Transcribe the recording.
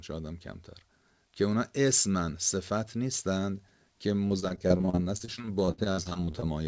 شادم کمتر که اونا اسمن صفت نیستند که مذکر مؤنثشون باته از هم متمایز